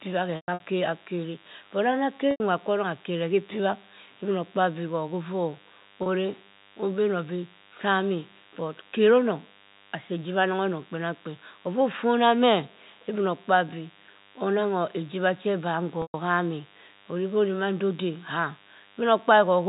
epiwa heh ha akeri but anah keri nwa kwu onung akereh keh epiwa obino kpabi beh koh ofoh ore obeno bo sam- eh but kero onung asi isibah aneng onung kpenang kpen moh funam eh obinokpabi onungho isibak che eban hoham eh ariman do- deh obinokpabi heh hoh